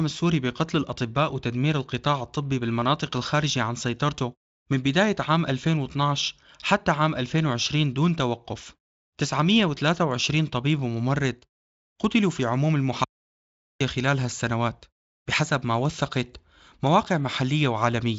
السوري بقتل الأطباء وتدمير القطاع الطبي بالمناطق الخارجة عن سيطرته من بداية عام 2012 حتى عام 2020 دون توقف 923 طبيب وممرض قتلوا في عموم المحافظات خلال هالسنوات بحسب ما وثقت مواقع محلية وعالمية